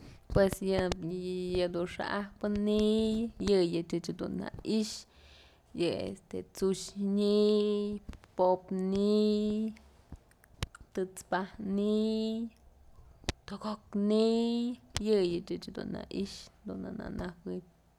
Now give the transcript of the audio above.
Pues yëdun xa'ajpë ni'iy yëyëch jedun na i'ixë yë este t'sux ni'iy, pop ni'iy, tët's paj ni'iy, toko'ok ni'iy yëyëch dun na i'ix na nëjuëb.